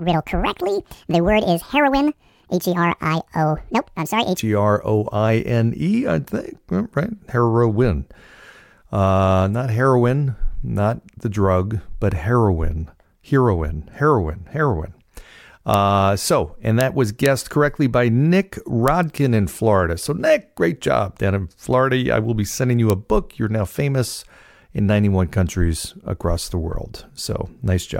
riddle correctly. The word is heroine, H E R I O Nope. I'm sorry. H E R O I N E, I think. Right? Heroine. Uh, not heroin, not the drug, but heroine. Heroin. Heroin. Heroin. Uh, so, and that was guessed correctly by Nick Rodkin in Florida. So, Nick, great job down in Florida. I will be sending you a book. You're now famous in 91 countries across the world. So, nice